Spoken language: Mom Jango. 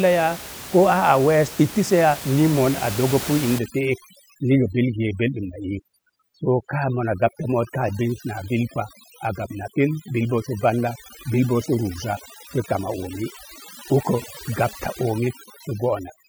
yaa, ko aa wees ittəsa yaa, ni mon a dogə puk ində te'ek, ni gə bil geek na iik. Soo kaa mona gapt a moot kaa zins na bil pa, a gab na bil, bil boo sə sə ruusa sə kama oomi, okə gapta oomit sə go'onak.